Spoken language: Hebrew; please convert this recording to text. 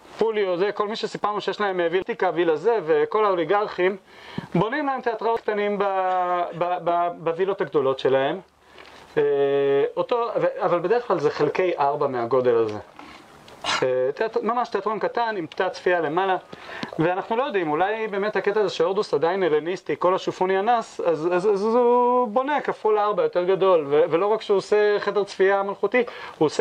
פוליו זה, כל מי שסיפרנו שיש להם וילה רוסטיקה, וילה זה, וכל האוליגרכים, בונים להם תיאטראות קטנים בווילות הגדולות שלהם. אה, אותו, אבל בדרך כלל זה חלקי ארבע מהגודל הזה. אה, ממש תיאטרון קטן עם תא צפייה למעלה, ואנחנו לא יודעים, אולי באמת הקטע הזה שהורדוס עדיין הלניסטי, כל השופוני אנס, אז, אז, אז אז הוא בונה כפול ארבע יותר גדול, ו, ולא רק שהוא עושה חדר צפייה מלכותי, הוא עושה